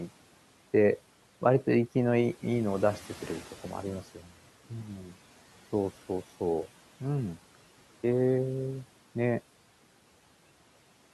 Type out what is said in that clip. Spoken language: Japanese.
して、割と生きのいい、いいのを出してくれるとこもありますよね。うん、そうそうそう。うん。えー、ね。